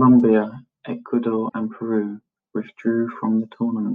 Colombia, Ecuador, and Peru withdrew from the tournament.